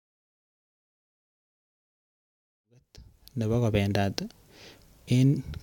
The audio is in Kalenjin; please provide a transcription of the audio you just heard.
olon miten bik Che matindoi kamuget nebo kobendat en